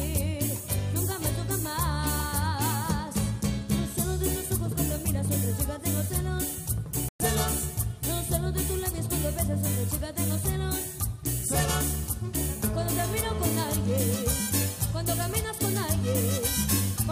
Cuando besas a tengo celos Celos Cuando con alguien Cuando caminas con alguien